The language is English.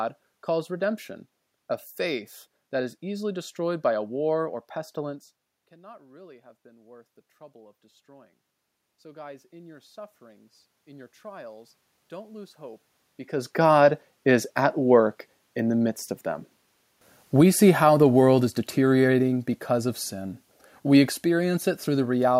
calls redemption. A faith that is easily destroyed by a war or pestilence cannot really have been worth the trouble of destroying. So, guys, in your sufferings, in your trials, don't lose hope because God is at work in the midst of them. We see how the world is deteriorating because of sin. We experience it through the reality